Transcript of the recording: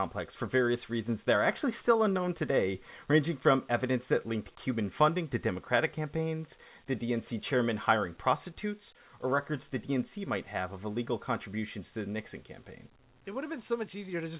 complex for various reasons that are actually still unknown today, ranging from evidence that linked Cuban funding to Democratic campaigns, the DNC chairman hiring prostitutes, or records the DNC might have of illegal contributions to the Nixon campaign. It would have been so much easier to just